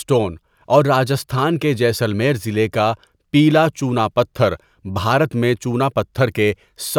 stone اور راجستھان کے جیسلمیر ضلع کا پیلا چونا پتھر بھارت میں چونا پتھر کے